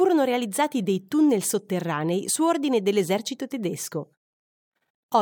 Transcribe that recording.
furono realizzati dei tunnel sotterranei su ordine dell'esercito tedesco,